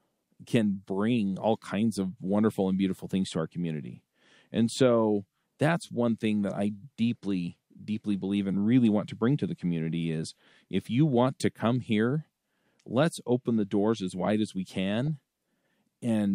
can bring all kinds of wonderful and beautiful things to our community. And so that's one thing that I deeply deeply believe and really want to bring to the community is if you want to come here, let's open the doors as wide as we can and